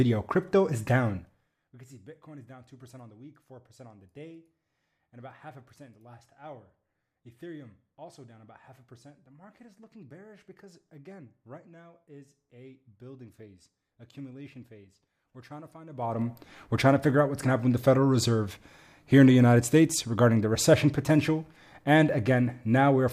video. Crypto is down. We can see Bitcoin is down 2% on the week, 4% on the day, and about half a percent in the last hour. Ethereum also down about half a percent. The market is looking bearish because, again, right now is a building phase, accumulation phase. We're trying to find a bottom. We're trying to figure out what's going to happen with the Federal Reserve here in the United States regarding the recession potential. And again, now we're